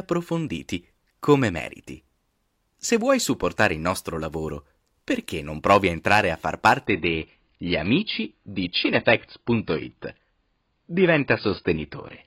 approfonditi, come meriti. Se vuoi supportare il nostro lavoro, perché non provi a entrare a far parte degli amici di cinefacts.it? Diventa sostenitore.